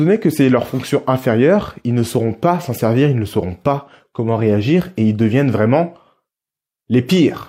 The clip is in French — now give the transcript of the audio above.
donné que c'est leur fonction inférieure, ils ne sauront pas s'en servir, ils ne sauront pas comment réagir, et ils deviennent vraiment les pires,